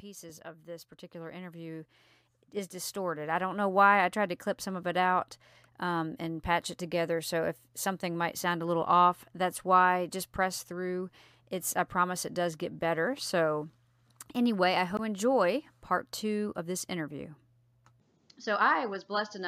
pieces of this particular interview is distorted. I don't know why. I tried to clip some of it out um, and patch it together. So if something might sound a little off, that's why. Just press through. It's. I promise it does get better. So anyway, I hope you enjoy part two of this interview. So I was blessed enough